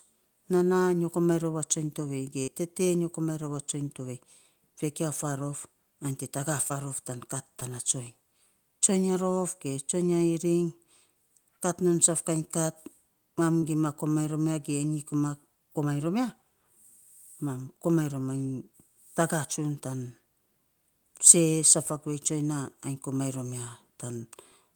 nana nyo komainy rou a tsoiny tovei. Vegiau farof ainy taga farof tana tsoiny tsoiny ya rof ge tsoiny ya iring kat non saf kainy katman gima komainy rom ya ge nyi gimma komainy rom ya, mam komainy rom ma nyi taga tsun tan se saf a guei tsoiny na ainy komainy rom ya tan